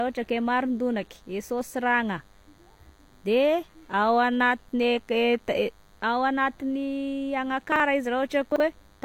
raha ohatra ke Marondonaky, e Sôsiragna, de ao anatigne ao anatiny Agnakara izy raha ohatra koa hoe